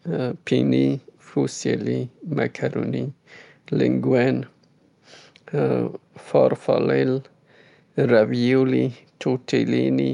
شو یا هم نیودل شو چې مګي ورته وایي او یا هم مختلفې انواوی د مکروني شو یا ریویولو شو،